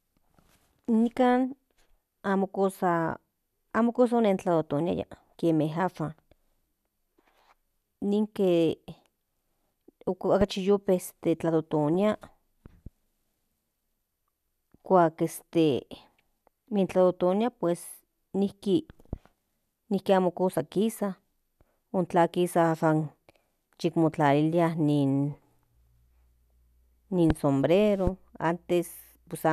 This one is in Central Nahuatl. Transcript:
Nikan amo kosa otlatotoniaiakieme ashan ninke okachi yu pejke otlatotonia kuak este otlatotonia estenijki amo kosa kisa intla kisa san yikmotlalilia ni sombrero antes pues